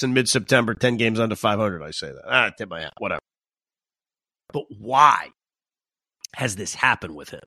in mid September, 10 games under 500, I say that. Ah, tip my hat, whatever. But why has this happened with him?